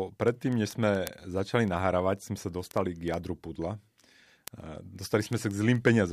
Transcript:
predtým, než sme začali nahrávať, sme sa dostali k jadru pudla. Dostali sme sa k zlým peniazom,